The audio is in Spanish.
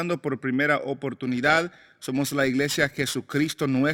por primera oportunidad, somos la Iglesia Jesucristo, nuestro